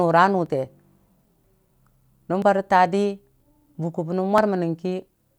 nuru nʊte nən bare taadi bukə bənən mwar mənɨng ki